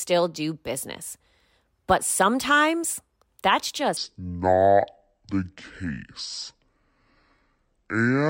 still do business. But sometimes that's just not the case.